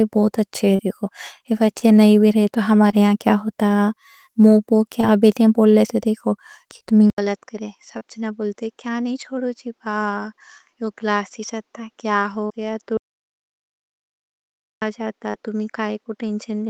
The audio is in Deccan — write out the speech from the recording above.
بہت اچھے ہیں، دیکھو۔ اے بچے نئے بھی رہے تو ہمارے ہاں کیا ہوتا؟ میں ٹوڑ لے آہونا، ٹوڑ لے آہونا، ٹوڑ لے، دیکھو۔ کیا ایسا ایسا، ٹوٹ لیک ہو گیا، وہ میرے ہاتھ سے، غلطی سے۔ با او گلّاسی ساتھا کیا ہو گیا؟ ٹوڑ آ جاتا؛ تمہیں کائیں کوں ٹینشن دینے؟